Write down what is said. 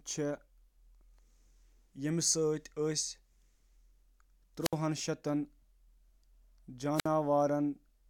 منٛز لبنہٕ امہٕ